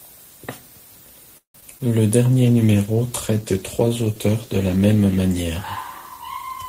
Le dernier numéro traite trois auteurs de la même manière.